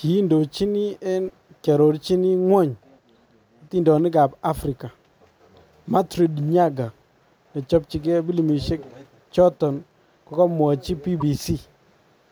Kiindochini en kearorchini ngwony atindoniikab Afrika,"Matrid Nyaga, nechopee pilimisyeek choton kokamwachii BBC.